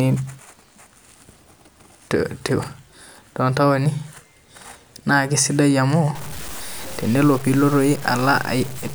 abol nkotelini too[ntaoni naa kisidai amu tenilo peloo aitobir